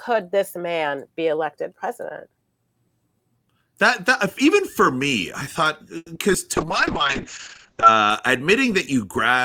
could this man be elected president? That, that even for me, I thought because to my mind, uh, admitting that you grab